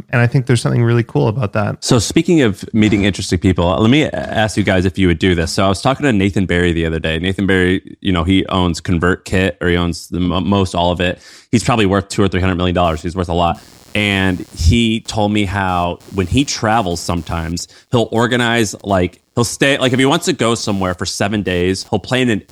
and I think there's something really cool about that. So, speaking of meeting interesting people, uh, let me ask you guys if you would do this. So, I was talking to Nathan Barry the other day. Nathan Barry, you know, he owns ConvertKit or he owns the most all of it. He's probably worth two or three hundred million dollars. He's worth a lot and he told me how when he travels sometimes he'll organize like he'll stay like if he wants to go somewhere for seven days he'll plan an